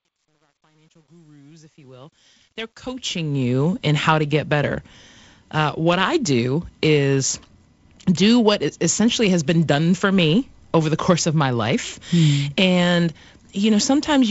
you know, some of our financial gurus, if you will. They're coaching you in how to get better. Uh, what I do is do what essentially has been done for me over the course of my life. Mm. And you know, sometimes